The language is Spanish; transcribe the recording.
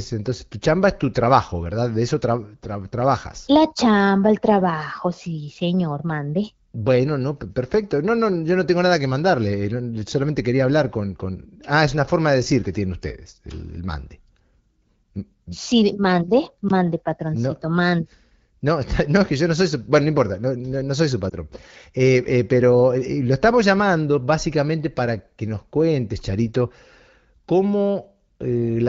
es entonces tu chamba es tu trabajo, ¿verdad? De eso trabajas. La chamba, el trabajo, sí, señor, mande. Bueno, no, perfecto. No, no, yo no tengo nada que mandarle. Eh, solamente quería hablar con, con... Ah, es una forma de decir que tienen ustedes, el mande. Sí, mande, mande, patroncito, mande. No, no, es que yo no soy su. Bueno, no importa, no, soy su patrón. Eh, eh, pero eh, lo estamos llamando básicamente para que nos cuentes, Charito, cómo la